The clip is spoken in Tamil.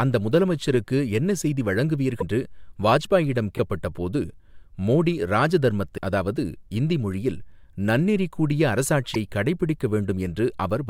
அந்த முதலமைச்சருக்கு என்ன செய்தி வழங்குவீர்கள் என்று வாஜ்பாயிடம் கேட்கப்பட்ட போது, மோடி ராஜதர்மத்தை அதாவது, இந்தி மொழியில், நன்னெறி கூடிய அரசாட்சியை கடைப்பிடிக்க வேண்டும் என்று அவர்